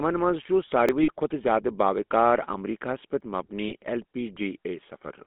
یِمَن منٛز چھُ ساروِی کھوتہٕ زیادٕ باوقار امریکہ ہَس پٮ۪ٹھ مبنی ایل پی جی اے سفر۔